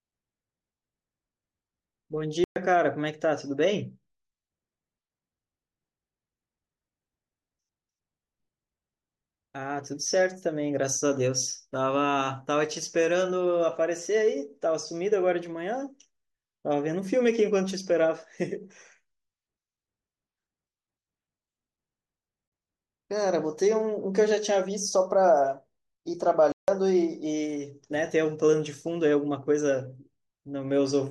Bom dia, cara. Como é que tá? Tudo bem? Ah, tudo certo também, graças a Deus. Tava, tava te esperando aparecer aí, tava sumido agora de manhã. Tava vendo um filme aqui enquanto te esperava. Cara, botei um, um que eu já tinha visto só para ir trabalhando e, e, né, ter um plano de fundo aí, alguma coisa nos meus